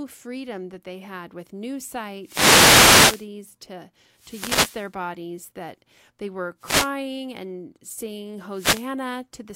freedom that they had with new sight and new abilities to to use their bodies that they were crying and saying hosanna to the